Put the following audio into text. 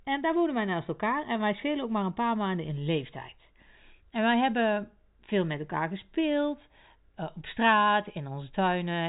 En daar wonen wij naast elkaar. En wij schelen ook maar een paar maanden in leeftijd. En wij hebben veel met elkaar gespeeld. Eh, op straat, in onze tuinen,